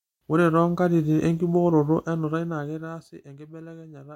ore too nkatitin enkibooroto enutai naa keitaasi enkibelenyata